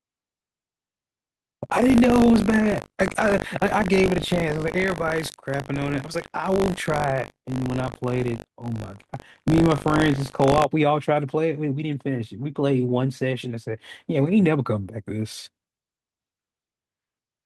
I didn't know it was bad. I, I I I gave it a chance. I was like, everybody's crapping on it. I was like, I will try it. And when I played it, oh my God. Me and my friends just co-op. We all tried to play it. We, we didn't finish it. We played one session and said, yeah, we ain't never come back to this.